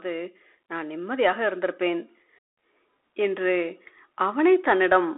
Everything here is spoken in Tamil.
நான் நிம்மதியாக இருந்திருப்பேன் என்று அவனை தன்னிடம்